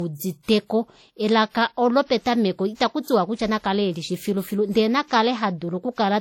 euditeko elaka aalo petameko itakutiwa kutya nakale elishi filufilu ndee nakale hadulu okukala